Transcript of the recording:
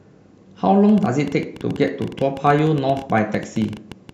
how long does it take to get to Toa Payoh North by taxi